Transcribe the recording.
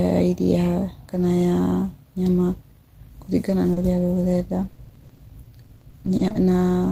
ya iria, kana ya nyama, kũringana na ũrĩa we ũrenda. Na